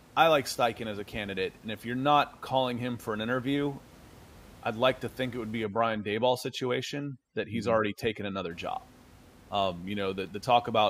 I like Steichen as a candidate, and if you're not calling him for an interview, I'd like to think it would be a Brian Daboll situation that he's mm-hmm. already taken another job. Um, you know, the the talk about